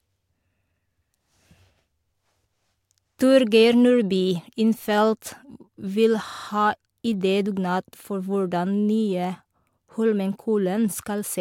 Torgeir Nordby, innfelt, vil ha idédugnad for hvordan nye Holmenkollen skal